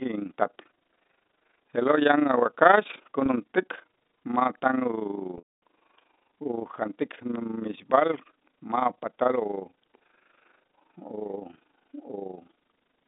intat je'lo' yan awakax känäntik ma' tan u- ujantik m- mixb'al ma' upatal u- u- u